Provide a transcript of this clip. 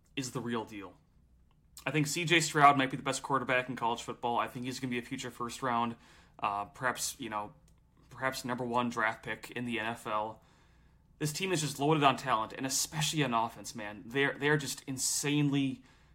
is the real deal. I think C.J. Stroud might be the best quarterback in college football. I think he's going to be a future first round, uh, perhaps you know, perhaps number one draft pick in the NFL. This team is just loaded on talent, and especially on offense, man. They're they're just insanely,